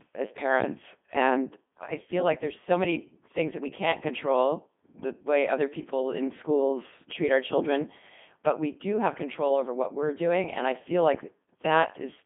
as parents. And I feel like there's so many things that we can't control, the way other people in schools treat our children, mm. but we do have control over what we're doing. And I feel like that is